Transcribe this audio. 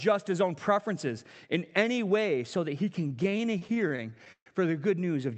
adjust his own preferences in any way so that he can gain a hearing for the good news of